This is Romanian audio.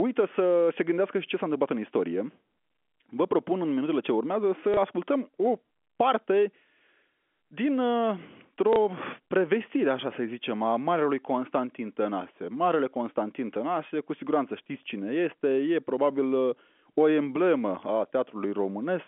uită să se gândească și ce s-a întâmplat în istorie. Vă propun în minutele ce urmează să ascultăm o parte uh, din uh, o prevestire, așa să zicem, a Marelui Constantin Tănase. Marele Constantin Tănase, cu siguranță știți cine este, e probabil uh, o emblemă a teatrului românesc,